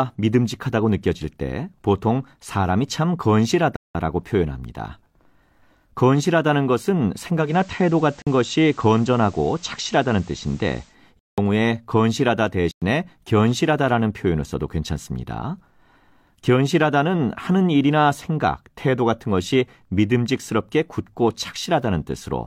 믿음직하다고 느껴질 때 보통 사람이 참 건실하다라고 표현합니다. 건실하다는 것은 생각이나 태도 같은 것이 건전하고 착실하다는 뜻인데 경우에 건실하다 대신에 견실하다라는 표현을 써도 괜찮습니다. 견실하다는 하는 일이나 생각, 태도 같은 것이 믿음직스럽게 굳고 착실하다는 뜻으로